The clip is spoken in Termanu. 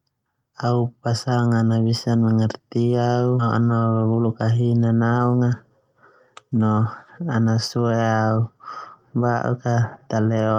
au pasangan bisa mengerti au ana bubuluk au hihi nanaung a no ana sue au ba'uk a ta leo